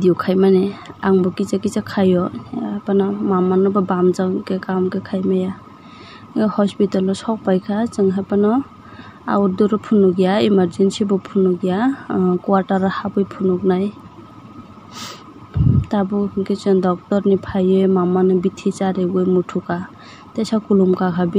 video খাই মানে আংবো কিচা কিচা খাইও পানা মামানো বা বামজাও কে কামকে খাইমায়া হসপিটাল সক পাইখা जोंहा পানো আউটডোর ফুনুগিয়া ইমার্জেন্সিবো ফুনুগিয়া কোয়ার্টার হাবই ফুনুগনাই tabu hingke chen doctor ni phaye mama ni bithi chari boi muthuka teisa kulum kakha